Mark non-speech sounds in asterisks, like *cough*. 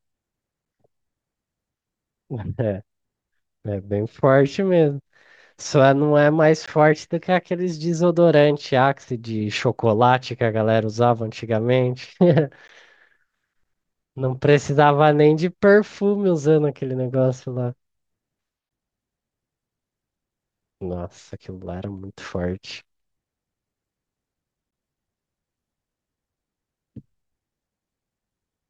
É. É bem forte mesmo. Só não é mais forte do que aqueles desodorante Axe de chocolate que a galera usava antigamente. *laughs* Não precisava nem de perfume usando aquele negócio lá. Nossa, aquilo lá era muito forte.